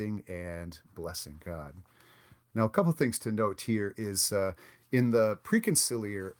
and blessing God. Now, a couple things to note here is uh, in the preconciliar